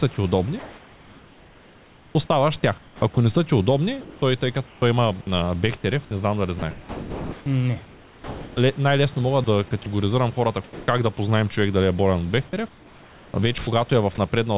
са ти удобни, оставаш с тях. Ако не са ти удобни, той, тъй като той има на Бехтерев, не знам дали знаеш тази болест. Не. Най-лесно мога да категоризирам хората, които как да познаем човек дали е болен от Бехтерев вече когато е в напреднал